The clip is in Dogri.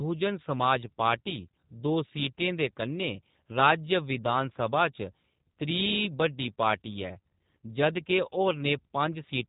बहुजन समाज पार्टी दो सीटें दे कन्नै राज्य विधानसभा च त्री बड्डी पार्टी ऐ, जद् के होरनें पंज सीटां